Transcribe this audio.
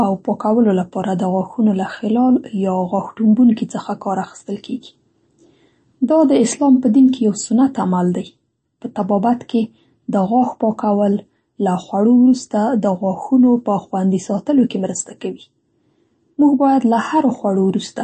او پاکولو لپاره له د غاښو له خلال یا غاښ ټومبوني څخه کار اخستل کېږي. دا د اسلام په دین کې یو سنت عمل دی. په طبابت کې د غاښ پاکول له خوړو وروسته د غاښونو په خوندي ساتلو کې مرسته کوي. موږ باید له هرو خوړو وروسته